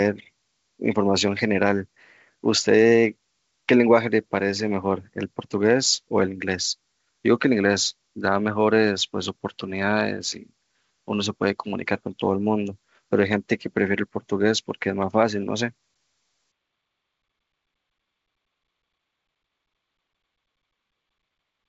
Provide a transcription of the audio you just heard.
información general. ¿Usted qué lenguaje le parece mejor, el portugués o el inglés? Digo que el inglés da mejores pues oportunidades y uno se puede comunicar con todo el mundo, pero hay gente que prefiere el portugués porque es más fácil, no sé.